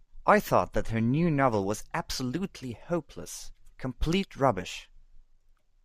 I thought that her new novel was absolutely hopeless. Complete rubbish